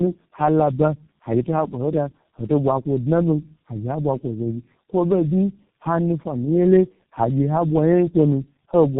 hala ba hagye hoto bwakwo ndna bon hagye ha bwa kwo nsoki kwo hobo gyn hanufin nyeleye age ha bwa yan nkwonu ho bwa